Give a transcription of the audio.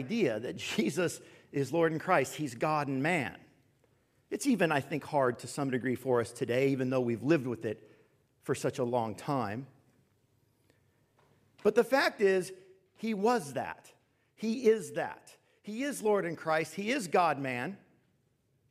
idea that Jesus is Lord and Christ, He's God and man. It's even, I think, hard to some degree for us today, even though we've lived with it for such a long time. But the fact is, He was that. He is that. He is Lord and Christ. He is God man.